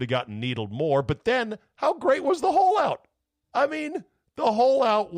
have gotten needled more, but then how great was the hole out? I mean, the whole out